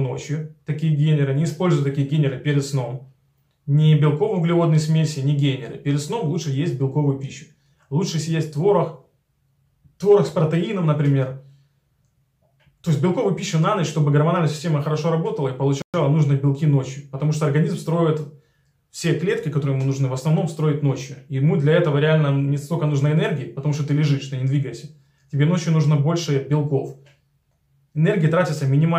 ночью, такие генеры, не используй такие генеры перед сном. Не белково углеводной смеси, не генеры. Перед сном лучше есть белковую пищу. Лучше съесть творог, творог с протеином, например, то есть белковую пищу на ночь, чтобы гормональная система хорошо работала и получала нужные белки ночью. Потому что организм строит все клетки, которые ему нужны, в основном строит ночью. ему для этого реально не столько нужно энергии, потому что ты лежишь, ты не двигаешься. Тебе ночью нужно больше белков. Энергии тратится минимальное